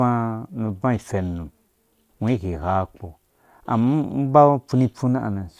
uba ifɛn num ungo ughighaɔ ukpɔ ama ungo uba ufuni ifuna